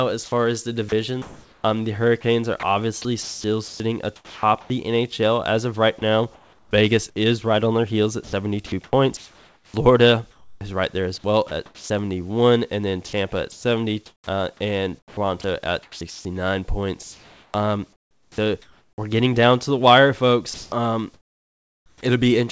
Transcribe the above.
as far as the divisions. Um, the Hurricanes are obviously still sitting atop the NHL as of right now. Vegas is right on their heels at 72 points. Florida is right there as well at 71, and then Tampa at 70, uh, and Toronto at 69 points. Um, so we're getting down to the wire, folks. Um, it'll be